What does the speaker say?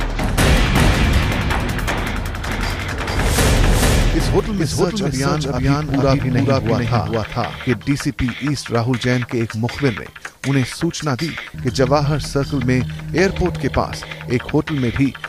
इस होटल में सर्च अभियान अभी पूरा भी नहीं हुआ था कि डीसीपी ईस्ट राहुल जैन के एक मुखबिर ने उन्हें सूचना दी कि जवाहर सर्कल में एयरपोर्ट के पास एक होटल में भी